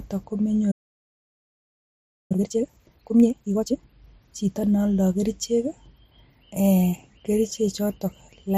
yoton komenyoruu kerichek komie ikochi chito neoldo kerichek, kerichek choto